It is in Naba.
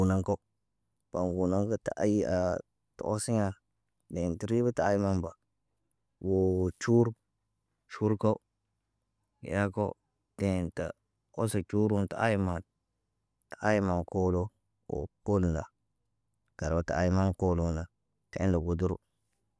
naŋg ko. Baŋgu naŋg gə tə ay aa, tə osiɲa. Deen təri bəta aynan ba. Woo cur cur kaw. Yako teen tə oso curu tə ay məət. Ayno koolo, wo koono la. Karbata ay na koolo na, te eene budur.